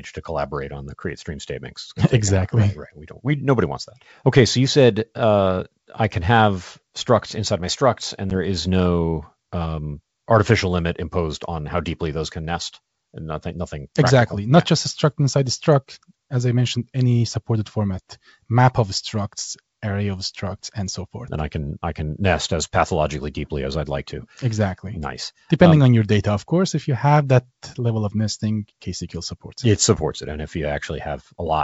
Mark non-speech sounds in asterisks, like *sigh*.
to collaborate on the create stream statements. *laughs* exactly. Right, right, We don't. We nobody wants that. Okay, so you said uh, I can have structs inside my structs, and there is no um, artificial limit imposed on how deeply those can nest. And nothing, nothing. Exactly. Not just a struct inside the struct. As I mentioned, any supported format, map of structs, array of structs and so forth. And I can I can nest as pathologically deeply as I'd like to. Exactly. Nice. Depending um, on your data, of course. If you have that level of nesting, KSQL supports it. It supports it. And if you actually have a lot